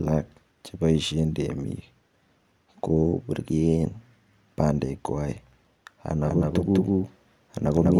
alak cheboishe temik ko burken pandek kwai anan ko tuguk anan ko